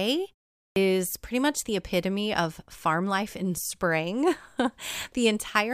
is pretty much the epitome of farm life in spring. the entire